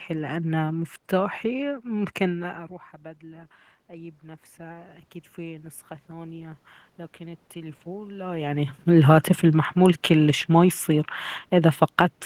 لأنه مفتاحي ممكن أروح ابدله اييب نفسه أكيد في نسخة ثانية لكن التلفون لا يعني الهاتف المحمول كلش ما يصير، إذا فقدته